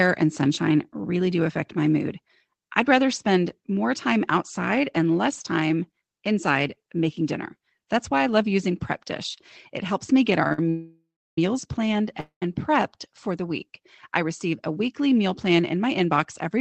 air and sunshine really do affect my mood. I'd rather spend more time outside and less time inside making dinner. That's why I love using Prep Dish. It helps me get our meals planned and prepped for the week. I receive a weekly meal plan in my inbox every